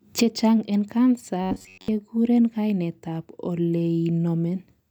chechang en cancers kekuren kainetab oleinomen